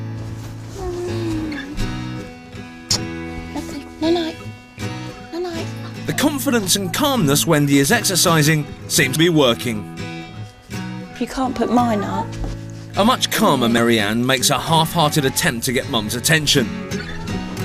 Mm. Okay, night night. Night night. The confidence and calmness Wendy is exercising seems be working. You can't put mine up. A much calmer Marianne makes a half-hearted attempt to get Mum's attention.